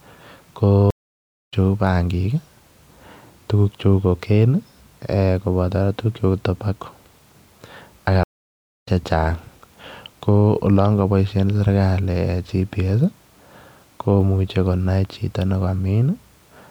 ko cheu bangik, tuguk cheu cocaine kopata tuguk cheu tobacco ak chechang' ko olon kapoishe serikali GPS komuchi konay chito nekamin